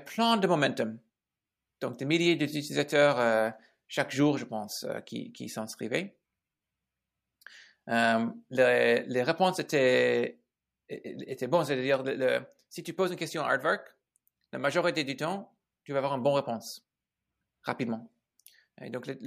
plein de momentum donc des milliers d'utilisateurs euh, chaque jour, je pense, euh, qui, qui s'inscrivaient. Euh, les, réponses étaient, étaient bonnes, c'est-à-dire le, si tu poses une question à Artwork, la majorité du temps, tu vas avoir une bonne réponse rapidement. Et donc